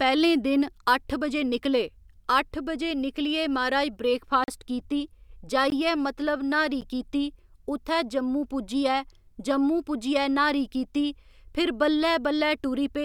पैह्‌लें दिन अट्ठ बजे निकले अट्ठ बजे निकलियै माराज ब्रेकफास्ट कीती जाइयै मतलब न्हारी कीती उत्थै जम्मू पुज्जियै जम्मू पुज्जियै न्हारी कीती फिर बल्लै बल्लै टुरी